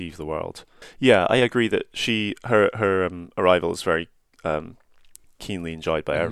the world. Yeah, I agree that she her her um, arrival is very um, keenly enjoyed by mm.